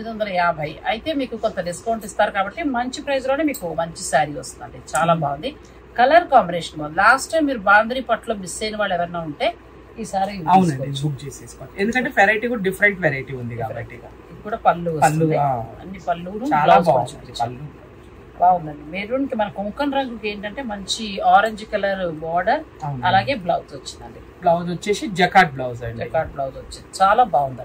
వందల యాభై అయితే మీకు కొంత డిస్కౌంట్ ఇస్తారు కాబట్టి మంచి ప్రైస్లోనే మీకు మంచి శారీ వస్తుంది చాలా బాగుంది కలర్ కాంబినేషన్ లాస్ట్ టైం మీరు బాంద్రీ పట్ల మిస్ అయిన వాళ్ళు ఎవరైనా ఉంటే ఈ సారీ బుక్ చేసేసుకోండి ఎందుకంటే వెరైటీ కూడా డిఫరెంట్ వెరైటీ ఉంది కాబట్టి కూడా పళ్ళు పళ్ళు అన్ని పళ్ళు చాలా బాగుంటుంది పళ్ళు బాగుందండి కి మన కుంకన్ రంగుకి ఏంటంటే మంచి ఆరెంజ్ కలర్ బార్డర్ అలాగే బ్లౌజ్ వచ్చిందండి బ్లౌజ్ వచ్చేసి జకాట్ బ్లౌజ్ అండి జకాట్ బ్లౌజ్ వచ్చింది చాలా బాగుందండి